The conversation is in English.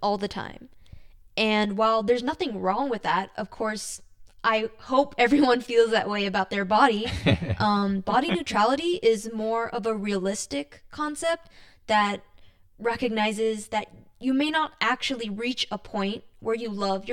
all the time. And while there's nothing wrong with that, of course, I hope everyone feels that way about their body. um, body neutrality is more of a realistic concept that recognizes that you may not actually reach a point where you love your